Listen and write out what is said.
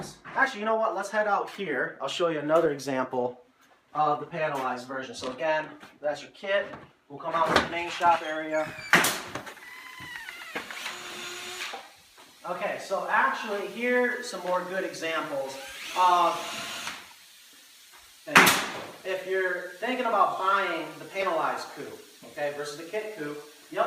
Actually, you know what? Let's head out here. I'll show you another example of the panelized version. So again, that's your kit. We'll come out with the main shop area. Okay, so actually here some more good examples of uh, if you're thinking about buying the panelized coop, okay, versus the kit coop, the